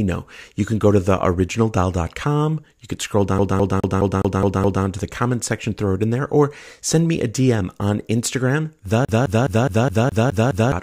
know. You can go to theoriginaldoll.com. You can scroll down to the comment section, throw it in there, or send me a DM on Instagram,